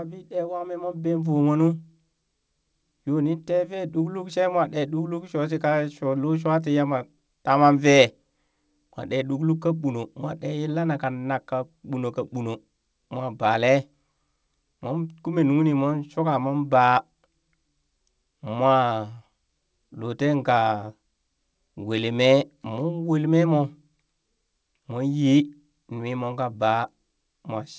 faabii ɗee wanmii mon bet voo moo nu. yoo nin tee vee ɗukluk she mooh ɗee ɗukluk shotika sho lwa shuwa tii yama tama vee mwa ɗee ɗukluk ka ɓuno mwa ɗee yee lana ka kanak ka ɓuno ka ɓuno, mwa bale moon kumee nungni moon shuka moon baa moo loo tee ka wele mee moon wel mee moo moon yi nue moo ka baa, mwa